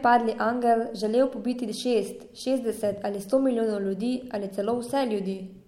padli angel želel pobiti šest, šestdeset ali sto milijonov ljudi ali celo vse ljudi?